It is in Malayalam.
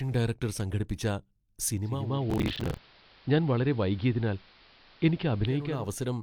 ഡയറക്ടർ സംഘടിപ്പിച്ച സിനിമാ ഓഡിഷന് ഞാൻ വളരെ വൈകിയതിനാൽ എനിക്ക് അഭിനയിക്കാനുള്ള അവസരം